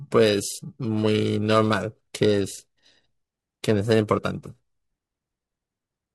pues, muy normal, que es, que no es tan importante.